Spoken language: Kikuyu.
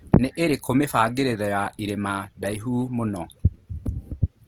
nĩ ĩrĩkũ mĩbangĩriro ya ĩrima ndaihu mũno